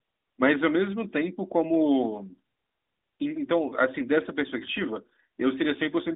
Mas ao mesmo tempo, como E- Então, assim, dessa perspectiva, eu seria 100%